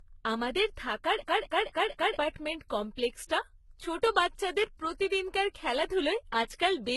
আমাদের থাকার অ্যাপার্টমেন্ট কমপ্লেক্সটা ছোট বাচ্চাদের প্রতিদিনকার খেলাধুলোয় আজকাল